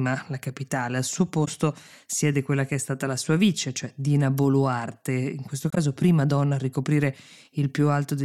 la capitale. Al suo posto siede quella che è stata la sua vice, cioè Dina Boluarte, in questo caso prima donna a ricoprire il più alto degli